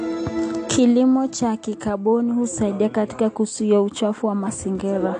Kilimo cha kikaboni husaidia katika kuzuia uchafuzi wa mazingira.